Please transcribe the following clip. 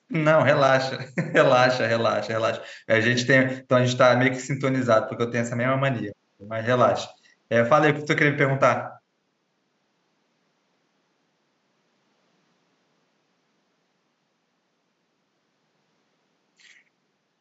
Não, relaxa, relaxa, relaxa, relaxa. A gente tem, então a gente está meio que sintonizado, porque eu tenho essa mesma mania, mas relaxa. É, fala aí o que tu queria me perguntar.